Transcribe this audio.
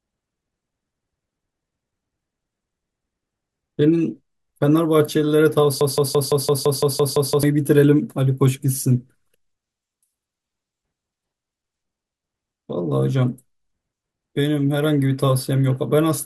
Benim Fenerbahçelilere tavsiyem bitirelim, Ali Koç gitsin. Vallahi hocam benim herhangi bir tavsiyem yok. Ben aslında